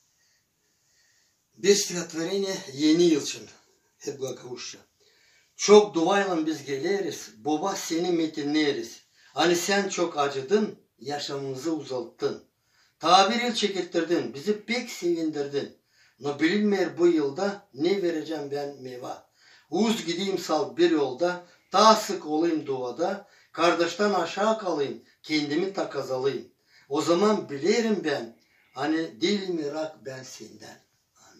Бесстихотворение yeni yıl için hep kavuşça. Çok duayla biz geliriz, baba seni metinleriz. Hani sen çok acıdın, yaşamımızı uzattın. Tabir el çekettirdin, bizi pek sevindirdin. No bilinmeyer bu yılda ne vereceğim ben meva. Uz gideyim sal bir yolda, daha sık olayım duada. Kardeşten aşağı kalayım, kendimi takazalayım. O zaman bilirim ben, hani değil mi rak ben senden.''